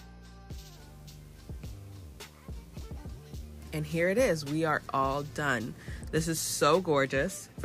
And here it is, we are all done. This is so gorgeous. For